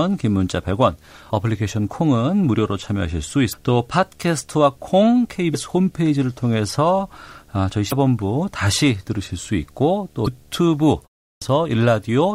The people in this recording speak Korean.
긴 문자 100원, 어플리케이션 콩은 무료로 참여하실 수 또 팟캐스트와 콩, KBS 홈페이지를 통해서 아, 저희 시사본부 다시 들으실 수 있고 또 유튜브에서 일라디오